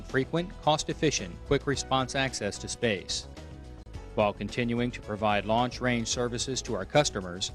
frequent, cost efficient, quick response access to space. While continuing to provide launch range services to our customers,